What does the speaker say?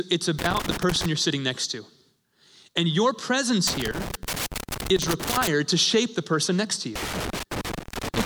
it's about the person you're sitting next to. And your presence here is required to shape the person next to you.